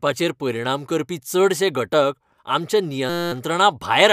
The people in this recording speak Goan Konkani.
परिणाम करपी चडशे घटक आमच्या नियंत्रणाभायर